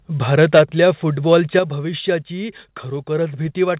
भारतातल्या फुटबॉलच्या भविष्याची खरोखरच भीती वाटते